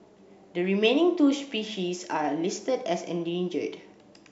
the remaining two species are listed as endangered